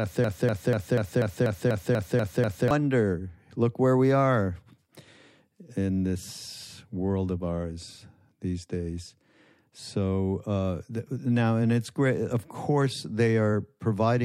wonder look where we are in this world of ours these days. So uh, th- now, and it's great. Of course, they are providing